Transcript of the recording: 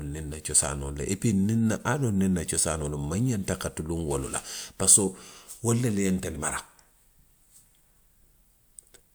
niŋ nna cosaanoolu la. Epii nniŋ nna aadoolu nniŋ nna coosaanoolu, nmaŋ ňanta ka tuluŋ ka tuluŋ wolu la. parisiko. wolu le ye ntelu mara